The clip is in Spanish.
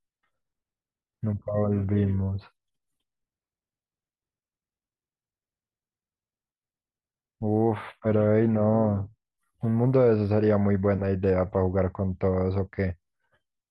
nunca volvimos. Uf, pero ahí no. Un mundo de eso sería muy buena idea para jugar con todos, ¿o qué?